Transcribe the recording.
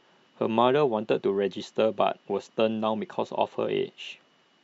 her mother wanted to register but was turned down because of her age